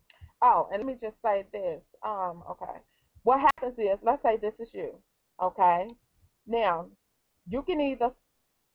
Oh, and let me just say this. Um, okay. What happens is, let's say this is you, okay? Now, you can either,